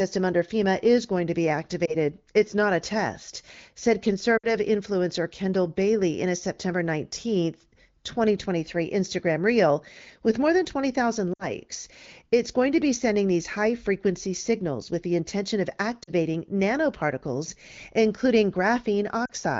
system under FEMA is going to be activated. It's not a test, said conservative influencer Kendall Bailey in a September 19th 2023 Instagram reel with more than 20,000 likes. It's going to be sending these high frequency signals with the intention of activating nanoparticles, including graphene oxide.